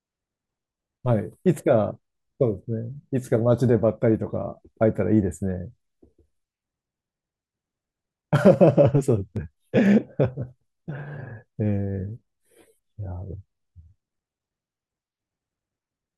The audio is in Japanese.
はい。いつか、そうですね。いつか街でばったりとか会えたらいいですね。そうですね。えー、いや、